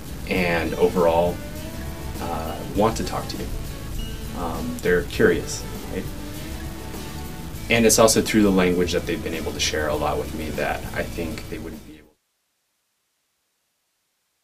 and overall uh, want to talk to you. Um, they're curious, right? And it's also through the language that they've been able to share a lot with me that I think they wouldn't be able to express otherwise.